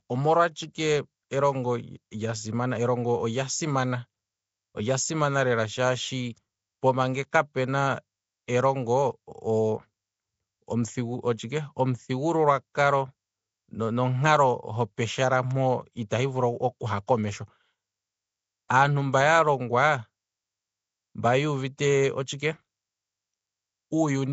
omolwa tshike elongo lyasimana, elongo olya simana, olya simna lela shaashi, poyima nge kapuna elongo otshike, omuthigululwa kalo, nonkalo hopeshala mpo ita hi vulu okuha komesho, aantu mba yalongwa, yuuvite uuyuni